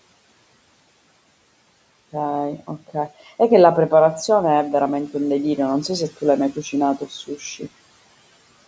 Ok, ok. È che la preparazione è veramente un delirio, non so se tu l'hai mai cucinato il sushi.